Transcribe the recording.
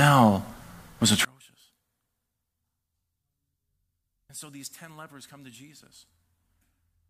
smell was atrocious. And so these 10 lepers come to Jesus.